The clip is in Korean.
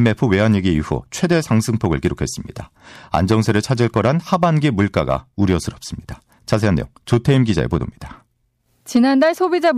IMF 외환위기 이후 최대 상승폭을 기록했습니다. 안정세를 찾을 거란 하반기 물가가 우려스럽습니다. 자세한 내용 조태임 기자의 보도입니다. 지난달 소비자